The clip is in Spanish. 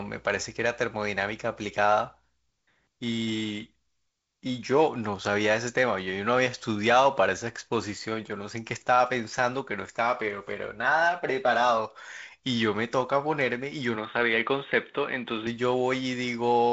me parece que era termodinámica aplicada. y y yo no sabía de ese tema, yo, yo no había estudiado para esa exposición, yo no sé en qué estaba pensando, que no estaba, pero, pero nada preparado. Y yo me toca ponerme y yo no sabía el concepto, entonces yo voy y